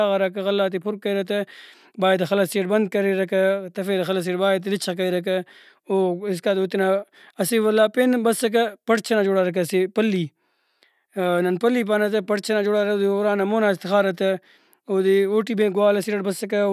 شاغارَکہ غلہ غاتے پُر کریرہ تہ بائے تہ خل سے اٹ بند کریرکہ تفیرہ خل سے اٹ بائے تہ لچغ کریرکہ او اسکا او تینا اسہ ولا پین ہم بسکہ پڑچ ئنا جوڑارکہ اسہ پلی نن پلی پانہ تہ پڑچ ئنا جوڑارہ اودے اُرانا مونا تخارہ تہ اودے اوٹی بھی گوالس اِرٹ بسکہ